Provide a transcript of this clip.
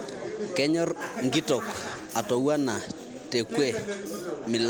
kenyor nkitok atowuana tekwe